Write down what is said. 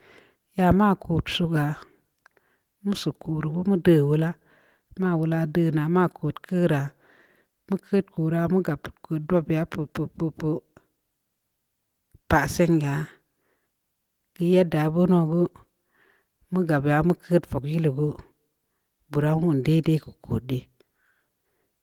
ya maa kod sugaa, mu sug koreu geu mu deu wolaa, maa wola deu naa ma kod keuraa, mu keud kora mu gab koraa dob ya pup-pup-pup! Pa seng ya, keu yedda beuno geu mu gab ya mu keud fogwa yil geu, beuraa wun daidai keu kod dii,